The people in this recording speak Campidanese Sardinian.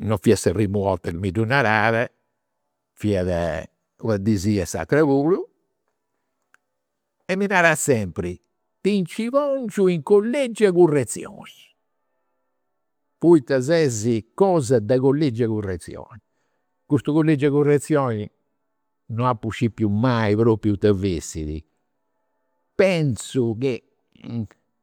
non fiat sa primu 'orta chi mi ddu narat. Fiat una dì sì e s'atera puru e mi narat sempri, ti nci in collegiu 'e currezioni. Poita ses cosa de collegiu 'e currezioni. Custu collegiu 'e currezioni non apu scipiu mai propriu ita fessit. Penzu chi